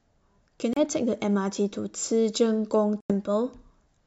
Can I Take The M R T to Ci Zheng Gong Temple